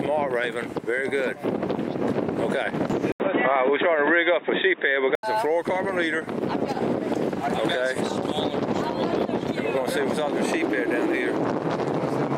smart, Raven. Very good. Okay. All right, we're trying to rig up a sheep head. We got some uh-huh. fluorocarbon leader. Okay. And we're going to see what's up the sheep head down here.